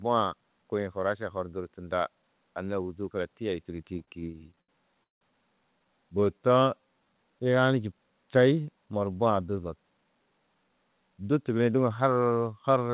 morbua-ã ko-ĩ huraša horduru tunda anna ôguzuu kora tia yûturi tîyikiidi, bôtu-ã yiga nu čaî morbua-ã du zod, du tigirĩ, duŋa har, har